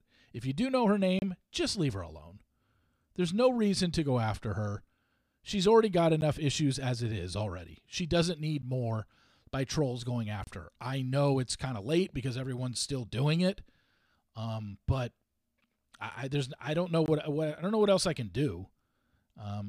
If you do know her name, just leave her alone. There's no reason to go after her. She's already got enough issues as it is already. She doesn't need more by trolls going after I know it's kind of late because everyone's still doing it, um, but I, I, there's I don't know what, what I don't know what else I can do. Um,